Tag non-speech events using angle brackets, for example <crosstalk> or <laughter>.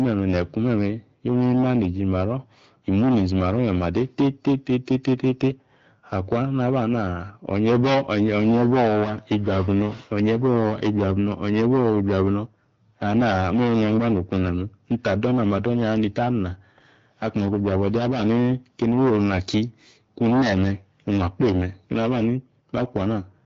ku me̱me̱ omi manage imaro̱ imu. Ninzi imaro me̱me̱ ade tete <unintelligible> akwa. Naba hana <hesitation> onyie ba owowo iju abrino <unintelligible> nna me̱me̱ nung angba okuna me̱, nita adone ana ado̱ inyaha nita